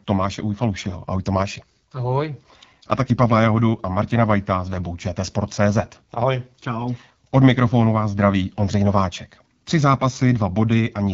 Tomáše Ujfalušiho. Ahoj Tomáši. Ahoj a taky Pavla Jahodu a Martina Vajta z webu čtsport.cz. Ahoj. Čau. Od mikrofonu vás zdraví Ondřej Nováček. Tři zápasy, dva body, ani